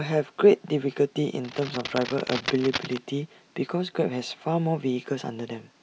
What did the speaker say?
have great difficulty in terms of driver availability because grab has far more vehicles under them